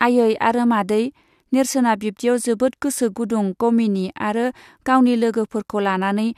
आइयै आरो मादै नेर्सोनआ बिब्दियाव जोबोद गोसो गुदुं गमिनि आरो गावनि लोगो फोरखौ लानानै